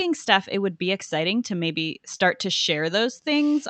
Steph, it would be exciting to maybe start to share those things